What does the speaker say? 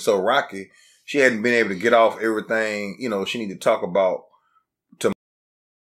so rocky. She hadn't been able to get off everything, you know, she needed to talk about to